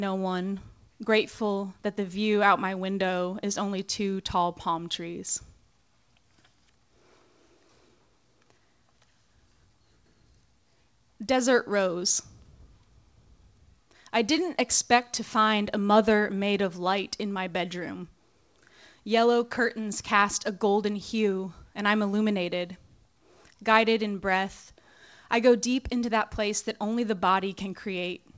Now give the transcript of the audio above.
no one, grateful that the view out my window is only two tall palm trees. Desert Rose. I didn't expect to find a mother made of light in my bedroom. Yellow curtains cast a golden hue, and I'm illuminated. Guided in breath, I go deep into that place that only the body can create,